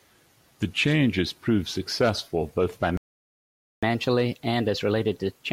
The change has proved successful, both financially and as related to